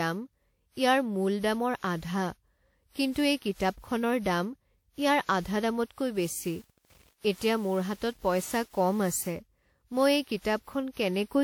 দাম ইয়াৰ মূল দামৰ আধা কিন্তু এই কিতাপখনৰ দাম ইয়াৰ আধা দামতকৈ বেছি। এতিয়া মোৰ হাতত পইচা কম আছে, মই এই কিতাপখন কেনেকৈ